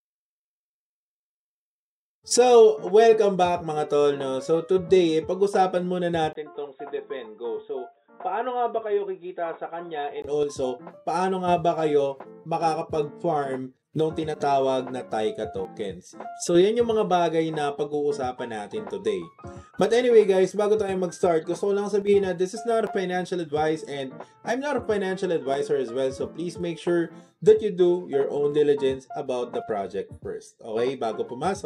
So, welcome back mga tol. No? So, today, pag-usapan muna natin tong si Go. So, paano nga ba kayo kikita sa kanya and also, paano nga ba kayo makakapag-farm nung tinatawag na Taika tokens. So yan yung mga bagay na pag-uusapan natin today. But anyway guys, bago tayo mag-start, gusto ko lang sabihin na this is not a financial advice and I'm not a financial advisor as well. So please make sure that you do your own diligence about the project first. Okay? Bago pumasok,